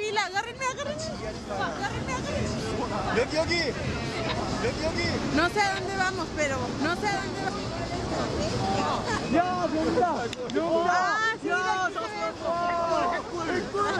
fila! ¡Agárrenme, agárrenme! agárrenme Aquí, aquí. No sé a dónde vamos, pero... ¡Ya,